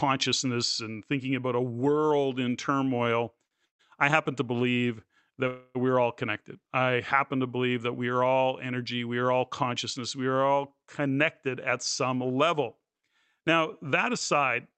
consciousness and thinking about a world in turmoil, I happen to believe that we're all connected. I happen to believe that we are all energy, we are all consciousness, we are all connected at some level. Now, that aside,